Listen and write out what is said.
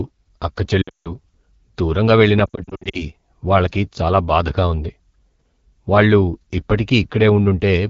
అక్కచెల్లెళ్ళు దూరంగా వెళ్ళినప్పటి నుండి వాళ్ళకి చాలా బాధగా ఉంది. వాళ్ళు ఇప్పటికీ ఇక్కడే ఉండింటే